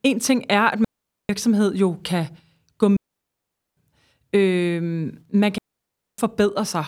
en ting er, at man virksomhed jo kan gå med Øhm, man kan forbedre sig